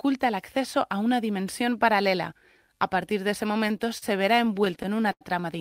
oculta el acceso a una dimensión paralela. A partir de ese momento se verá envuelto en una trama de